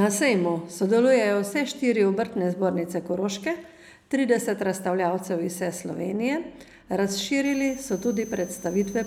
Na sejmu sodelujejo vse štiri obrtne zbornice Koroške, trideset razstavljavcev iz vse Slovenije, razširili so tudi predstavitve